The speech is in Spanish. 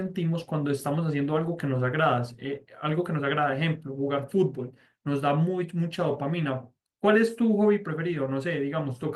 sentimos cuando estamos haciendo algo que nos agrada, eh, algo que nos agrada, ejemplo, jugar fútbol, nos da muy, mucha dopamina. ¿Cuál es tu hobby preferido? No sé, digamos, tocar,